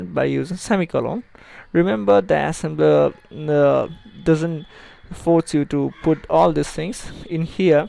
by using semicolon remember the assembler uh, doesn't force you to put all these things in here